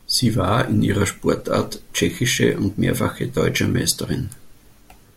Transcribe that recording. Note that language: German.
Sie war in ihrer Sportart tschechische und mehrfache deutsche Meisterin.